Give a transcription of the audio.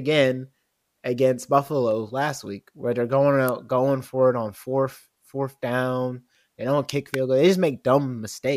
again against Buffalo last week, where they're going out going for it on fourth fourth down. They don't kick field goal. They just make dumb mistakes